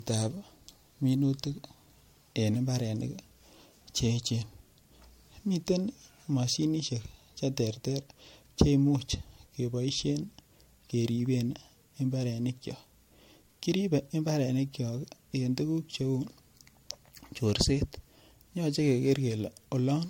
ap minutik en imbarenik cheechen miten mashinishek che ter ter che imuch keboishen keriben imbarenik cho kiribe imbarenik cho en tukuk cheu chorset yochei keker kele olon